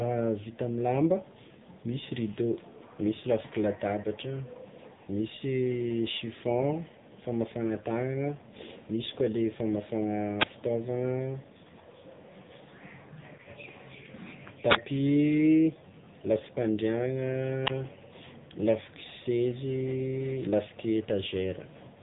Raha vita amy lamba: misy rideau, misy lafiky latabatra, misy chiffon famafagna tagnagna, misy koa le famafagna fitaovagna, tapis, lafim-pandriagna, lafiky sezy, lafiky etazera.